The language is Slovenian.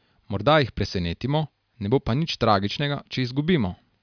Morda jih presenetimo, ne bo pa nič tragičnega, če izgubimo.